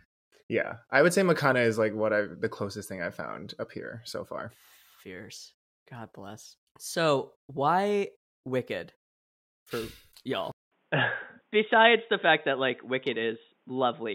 Yeah, I would say Makana is like what I the closest thing I found up here so far. Fierce. God bless. So, why Wicked for y'all? Besides the fact that like Wicked is lovely